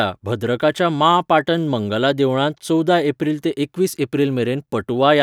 भद्रकाच्या माँ पाटन मंगला देवळांत चवदा एप्रिल ते एकवीस एप्रिलमेरेन पटुआ